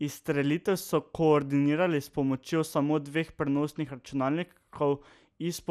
Izstrelitev so koordinirali s pomočjo samo dveh prenosnih računalnikov iz